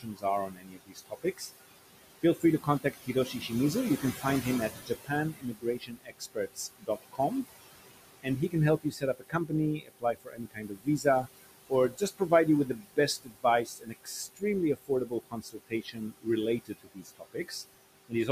are on any of these topics, feel free to contact Hiroshi Shimizu. You can find him at japanimmigrationexperts.com and he can help you set up a company, apply for any kind of visa, or just provide you with the best advice and extremely affordable consultation related to these topics. And he's